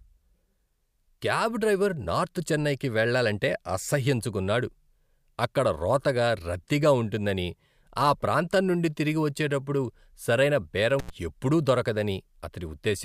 Cab driver north చెన్నైకి వెళ్ళాలంటే అసహ్యించుకున్నాడు. అక్కడ రోతగా, రద్దీగా ఉంటుందని, ఆ ప్రాంతం నుండి తిరిగి వచ్చేటప్పుడు సరైన బేరం ఎప్పుడూ దొరకదని అతడి ఉద్ధేశ్యం.